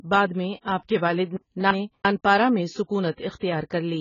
بعد میں آپ کے والد نے نانپارہ میں سکونیت اختیار کر لی